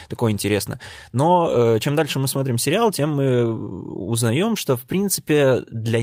такое интересное. Но э, чем дальше мы смотрим сериал, тем мы узнаем, что, в принципе, для